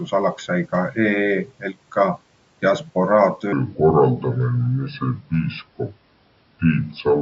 vastutusalaks sai ka EELK diasporaatöö korraldamine, mis jäi piiskop Tiit